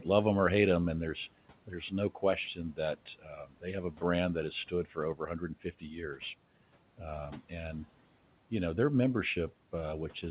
Love them or hate them, and there's there's no question that um, they have a brand that has stood for over 150 years, um, and you know their membership, uh, which